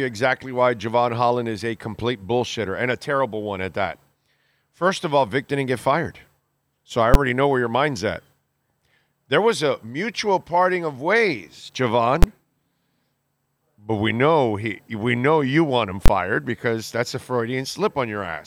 exactly why Jevon Holland is a complete bullshitter and a terrible one at that. First of all, Vic didn't get fired. So I already know where your mind's at. There was a mutual parting of ways, Jevon. But we know he we know you want him fired because that's a Freudian slip on your ass.